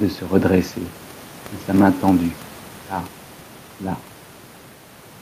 de se redresser, et sa main tendue: « Là... là...